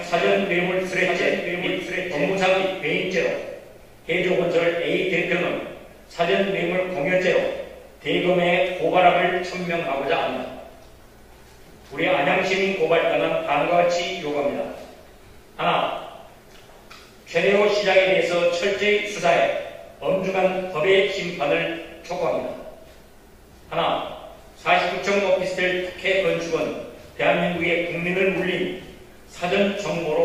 안양시장은 사전 뇌물 수뢰죄 및 업무상 배임죄로 해조건설 A 대표는 사전 뇌물 공여죄로 대검의 고발함을 천명하고자 합니다. 우리 안양시민 고발단은 다음과 같이 요구합니다. 하나, 최대호 시장에 대해서 철저히 수사해 엄중한 법의 심판을 촉구합니다. 대한민국의 국민을 울린 사전 정보로